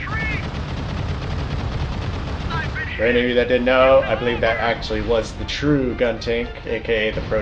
For any of you that didn't know, I believe that actually was the true gun tank, aka the